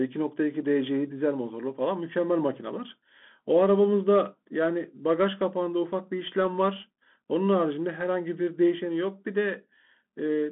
2.2 DCi dizel motorlu falan mükemmel makineler. O arabamızda yani bagaj kapağında ufak bir işlem var. Onun haricinde herhangi bir değişeni yok. Bir de e,